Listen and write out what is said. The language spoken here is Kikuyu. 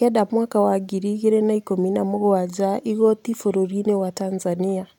kenda mwaka wa ngiri igĩrĩ na ikũmi na mũgwaja, igoti bũrũrinĩ wa Tanzania